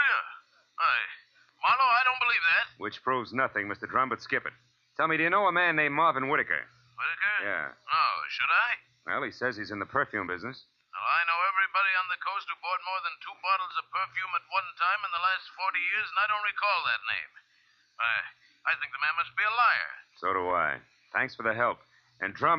I. Marlowe, I don't believe that. Which proves nothing, Mr. Drum, but skip it. Tell me, do you know a man named Marvin Whitaker? Whitaker? Yeah. Oh, should I? Well, he says he's in the perfume business. Well, I know everybody on the coast who bought more than two bottles of perfume at one time in the last 40 years, and I don't recall that name. I, I think the man must be a liar. So do I. Thanks for the help. And, Drum,